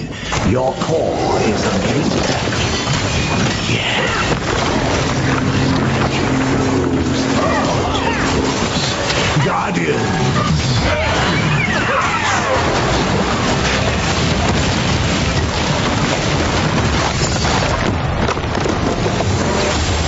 your call is a great attack. Yeah. guardians.